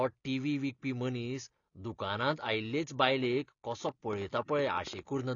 TV विकपी मनीस दुकानांत आयिल्लेच बायलेक कसो पळयता पळय आशेकूर